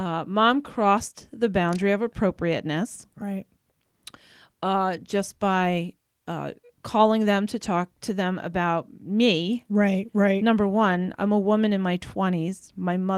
uh, mom crossed the boundary of appropriateness, right? Uh, just by uh, calling them to talk to them about me, right? Right. Number one, I'm a woman in my twenties. My mother